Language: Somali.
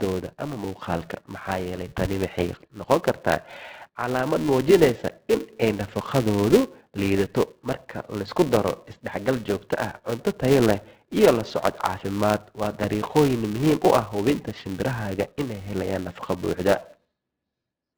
ama muuqaalka, maxaa yeelay tani waxay noqon kartaa calaamad muujinaysa in nafaqadoodu liidato. Marka la isku daro, isdhexgal joogto ah, cunto tayo leh iyo la socod caafimaad waa dariiqooyin muhiim u ah hubinta in shimbirahaaga ay helaan nafaqo buuxda.